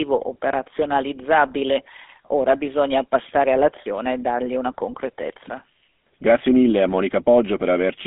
operazionalizzabile, ora bisogna passare all'azione e dargli una concretezza. Grazie mille a Monica Poggio per averci